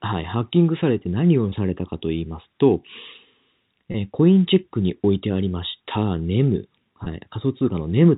はい。ハッキングされて何をされたかと言いますと、えー、コインチェックに置いてありました、ネム。はい。仮想通貨のネム